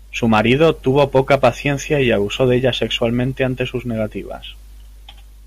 Su marido tuvo poca paciencia y abusó de ella sexualmente ante sus negativas.